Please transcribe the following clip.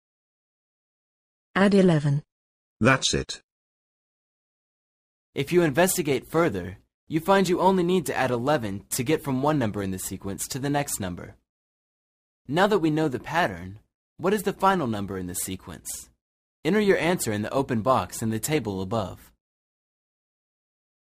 Add 11. That's it. If you investigate further, you find you only need to add 11 to get from one number in the sequence to the next number. Now that we know the pattern, what is the final number in the sequence? Enter your answer in the open box in the table above.